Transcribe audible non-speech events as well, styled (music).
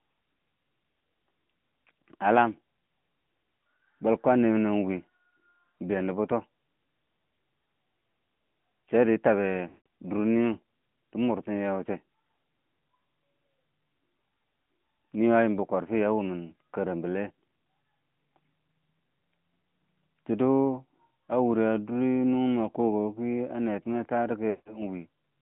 ə ləəm (noise) bwəl kwəən nɪ wʊnʊ ɪng w ɪ (noise) bɛɛn dɪ bʊtɔ (noise) shɛ dɪ təbɛ ɪng dʊʊr nɪ wʊ dɪ mʊrtɪn dɪ wʊshɛ (noise) nɪ ə yɪmbɔ kɔrfɪ ə wʊnʊm kɛrɛn bəlɛ (noise) shɪdɔ wʊ ə wʊrɛ ə dʊrr nʊngyɪ mɪ ə kɔbɔkɔyɪ ə nɛtɪmɛ tədɔɔ kɛ ɪng wɪɪ. (noise)